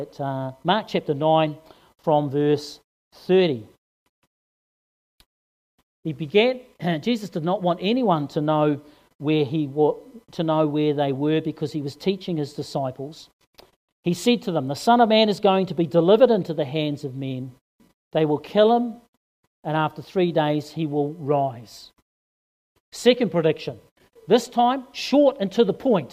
at uh, Mark chapter 9 from verse 30. He began, Jesus did not want anyone to know where he wa- to know where they were because he was teaching his disciples. He said to them, "The Son of Man is going to be delivered into the hands of men. They will kill him, and after 3 days he will rise." Second prediction. This time, short and to the point.